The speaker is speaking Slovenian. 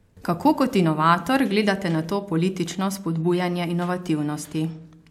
Kako kot inovator gledate na to politično spodbujanje inovativnosti?